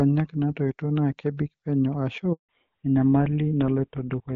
nkonyek natoito na kebik penyo ashu enyamali naloito dukuya.